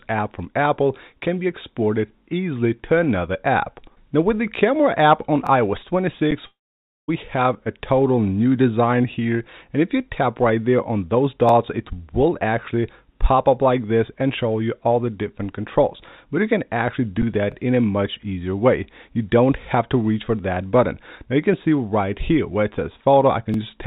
app from Apple can be exported easily to another app. Now with the camera app on iOS 26, we have a total new design here. And if you tap right there on those dots, it will actually pop up like this and show you all the different controls. But you can actually do that in a much easier way. You don't have to reach for that button. Now you can see right here where it says photo, I can just